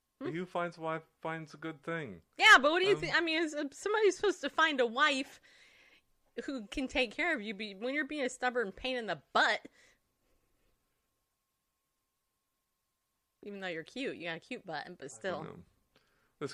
Who finds a wife finds a good thing. Yeah, but what do you um, think? I mean, is, uh, somebody's supposed to find a wife who can take care of you when you're being a stubborn pain in the butt. Even though you're cute, you got a cute butt, but still. This